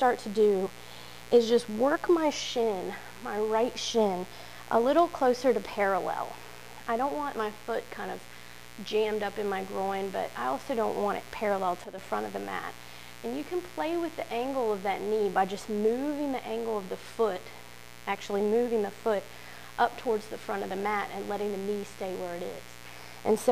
start to do is just work my shin, my right shin, a little closer to parallel. I don't want my foot kind of jammed up in my groin, but I also don't want it parallel to the front of the mat. And you can play with the angle of that knee by just moving the angle of the foot, actually moving the foot up towards the front of the mat and letting the knee stay where it is. And so,